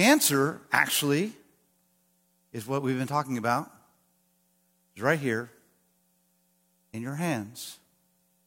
answer actually is what we've been talking about. It's right here in your hands.